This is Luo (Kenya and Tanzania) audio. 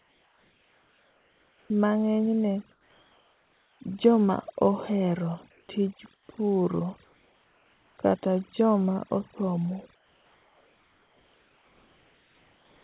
ma ngényne joma ohero tij puro kata joma osomo